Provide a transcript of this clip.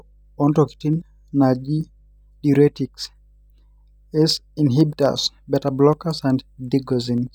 ontokitin naaji diuretics, Ace inhibitors, beta blockers and digoxin.